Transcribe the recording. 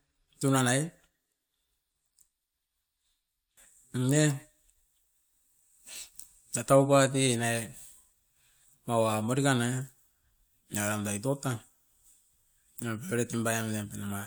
tunan ai mm ne tatau bati ne, owa murikan ai niaram dae totap niam era taim baiam nen punama.